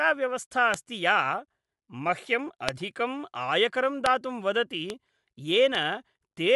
व्यवस्था अस्ति या मह्यम् अधिकम् आयकरं दातुं वदति येन ते